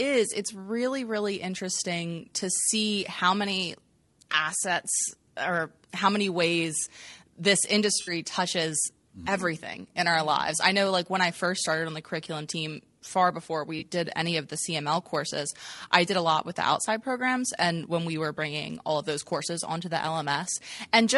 is, it's really, really interesting to see how many assets or how many ways this industry touches mm-hmm. everything in our lives. I know, like, when I first started on the curriculum team, far before we did any of the CML courses, I did a lot with the outside programs and when we were bringing all of those courses onto the LMS. And